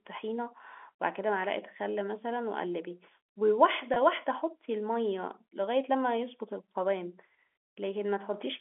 الطحينه وبعد كده معلقه خل مثلا وقلبي وواحده واحده حطي الميه لغايه لما يظبط القوام لكن ما تحطيش